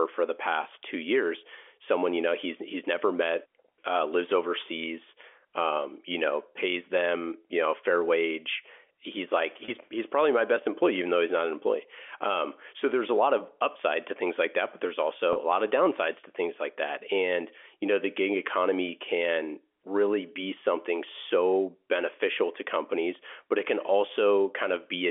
for the past two years. Someone you know he's he's never met, uh, lives overseas, um, you know, pays them you know fair wage he's like he's he's probably my best employee even though he's not an employee um, so there's a lot of upside to things like that but there's also a lot of downsides to things like that and you know the gig economy can really be something so beneficial to companies but it can also kind of be a